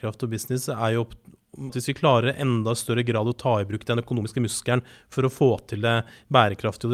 bærekraft og business, er jo opp at hvis vi klarer enda større grad å ta i bruk den økonomiske muskelen for å få til det bærekraftige